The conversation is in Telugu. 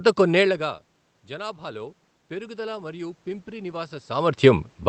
కొన్నేళ్ళగా జనాభాలో పెరుగుదల మరియు పింప్రి నివాస సామర్థ్యం బాగా